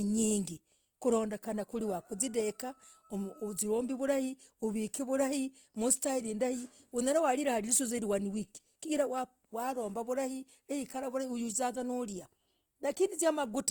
minyingi kulondekena kwiri wazidekah warombii vurahi uvek vulai mm style indaii unyalah walirilah lisuzah hikii one week chigirah warombah vurahi huyuziaa vuzaaa noliaa lakini zamagutaa